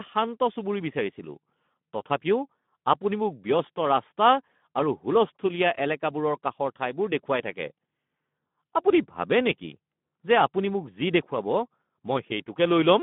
শান্ত চুবুৰী বিচাৰিছিলো, তথাপিও আপুনি মোক ব্যস্ত ৰাস্তা আৰু হুলস্থূলীয়া এলেকাবোৰৰ কাষৰ ঠাইবোৰ দেখুৱাই থাকে। আপুনি ভাবে নেকি যে আপুনি মোক যি দেখুৱাব মই সেইটোৱে লৈ ল'ম?